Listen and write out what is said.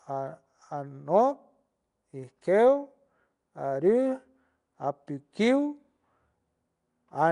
jar, jar nock ijkiew aruj apikiew